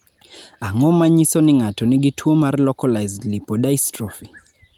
Ang�o ma nyiso ni ng�ato nigi tuo mar Localized lipodystrophy?